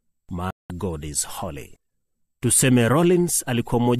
maana God is holy. Tuseme Rollins alikuwa mmoja